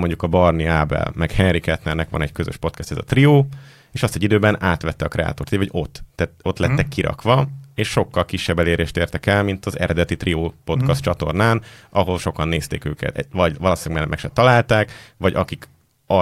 mondjuk a Barni Ábel, meg Henry Kettnernek van egy közös podcast, ez a trió, és azt egy időben átvette a kreátort, vagy ott, tehát ott lettek hmm. kirakva, és sokkal kisebb elérést értek el, mint az eredeti Trió podcast hmm. csatornán, ahol sokan nézték őket, vagy valószínűleg meg se találták, vagy akik arra